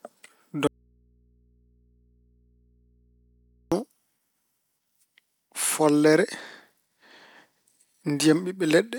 follere, ndiyam ɓiɓɓe leɗɗe.